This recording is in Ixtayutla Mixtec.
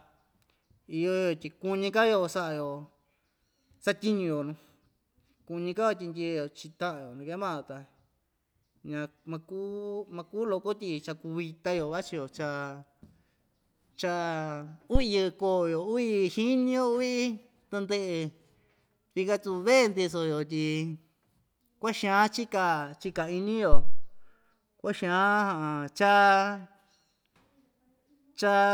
iyo‑yo tyi kuñika‑yo sa'a‑yo satyiñu‑yo nu kuñikao tyindyee‑yo chii ta'an‑yo na ke maa‑yo ta ña makuu maku loko tyi chakuvita‑yo vachio cha cha u'vi yɨkɨ koo‑yo u'vi xiñi‑yo u'vi tandɨ'ɨ vika tu vee ndiso‑yo tyi kua'a xan chika chika iñi‑yo kua'a xan cha cha